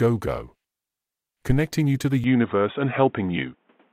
go-go. Connecting you to the universe and helping you.